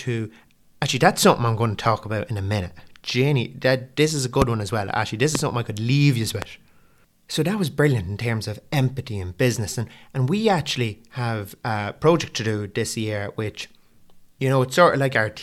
to actually that's something i'm going to talk about in a minute Jenny, that this is a good one as well. Actually, this is something I could leave you with. So that was brilliant in terms of empathy and business, and and we actually have a project to do this year, which, you know, it's sort of like our